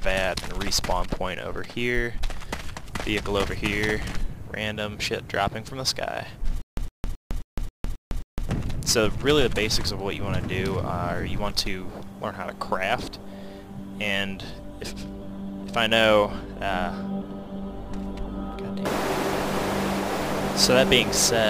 VAT and respawn point over here, vehicle over here, random shit dropping from the sky. so really the basics of what you want to do are you want to learn how to craft, and if, if I know uh, So that being said,